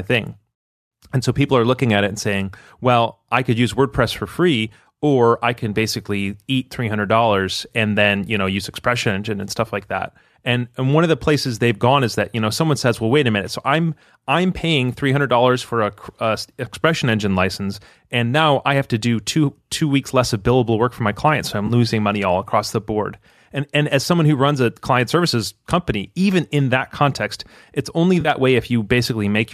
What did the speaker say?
of thing. And so people are looking at it and saying, well, I could use WordPress for free, or I can basically eat $300 and then, you know, use Expression Engine and stuff like that. And, and one of the places they've gone is that, you know, someone says, well, wait a minute. So I'm, I'm paying $300 for a, a Expression Engine license, and now I have to do two, two weeks less of billable work for my clients. So I'm losing money all across the board. And and as someone who runs a client services company, even in that context, it's only that way if you basically make